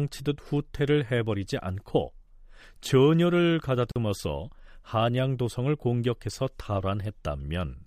도망치듯 후퇴를 해버리지 않고 전열을 가다듬어서 한양도성을 공격해서 탈환했다면